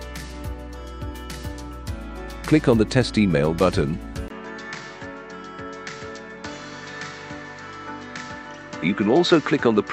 Click on the Test Email button. You can also click on the